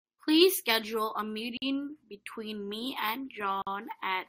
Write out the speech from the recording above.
Please schedule a meeting between me and John at